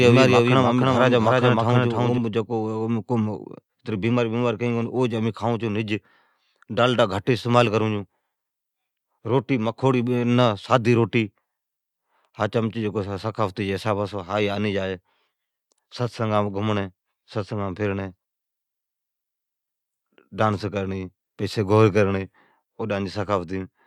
ھا ماکھڑ صحیح ھی کھائون چھون۔ روٹی مکھوڑی بہ نہ، سادی روٹی امچی ثقافتی آنی جا چھی۔ ستسنگام گھمڑی، ستسنگام فرڑین، ڈانس کرڑین، گھور کرڑین اوڈانجی ثقافتیم۔